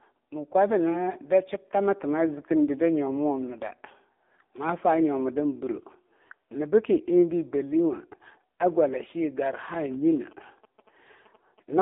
ma kwabi da ship jama ma zike nee dei da nyomawan da wa faa nyom dan beiroh nyina beiki lngbii beilinwa a gwala shin nyamha. Nyina